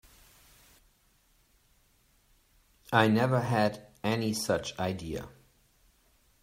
I never had any such idea.